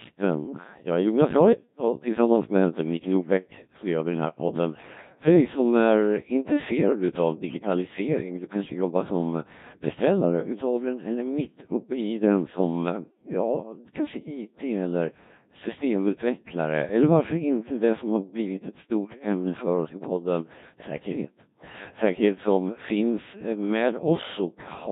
Effekten. Jag är Jonas Jani och tillsammans med Micke Nobäck så gör vi den här podden för dig som är intresserad av digitalisering. Du kanske jobbar som beställare utav den eller mitt uppe i den som, ja, kanske IT eller systemutvecklare eller varför inte det som har blivit ett stort ämne för oss i podden, säkerhet. Säkerhet som finns eh, med oss och